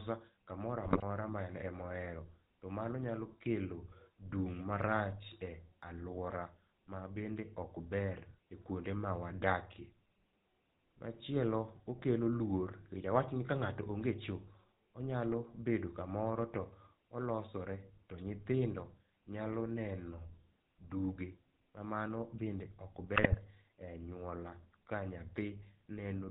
kamoro amora ma en omohero. To mano nyalo kelo dung' marach e aluora ma bende ok ber kuonde ma wadakie. Machielo okelo luor nikech awach ni ka ng'ato onge cho onyalo bedo kamoro to olosore to nyithindo nyalo neno duge ma mano be ok ber a aluora ka nyathi neno